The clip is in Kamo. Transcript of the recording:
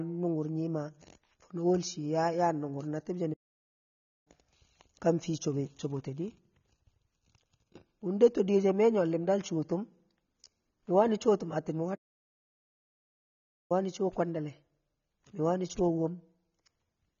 walshi yaa nungur ka a fii shobo shobote dii, tuu detto diye she miwe nyo limdal chootu̱m mi wai chootum ati mi wani wani choo kwendale mi wai choo wom